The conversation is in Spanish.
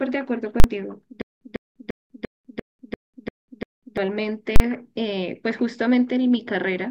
de acuerdo contigo. De normalmente, eh, pues justamente en mi carrera,